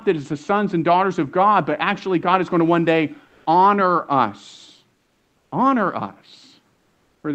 as the sons and daughters of God, but actually God is going to one day honor us. Honor us for